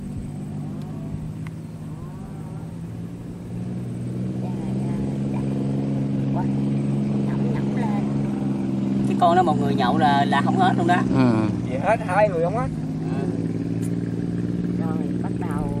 cái con đó một người nhậu là là không hết luôn đó ừ. vậy hết hai người không hết ừ. rồi bắt đầu